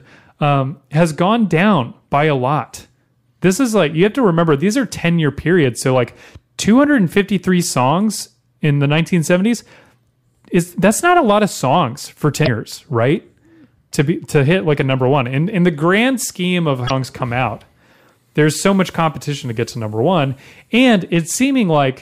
um, has gone down by a lot. This is like, you have to remember, these are 10 year periods. So, like 253 songs in the 1970s is that's not a lot of songs for 10 years, right? To be to hit like a number one. And in the grand scheme of how songs come out, there's so much competition to get to number one. And it's seeming like